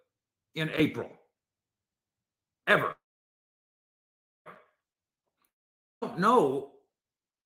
in April, ever, don't know